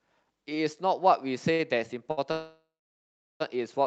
it is not what we say that's important it's what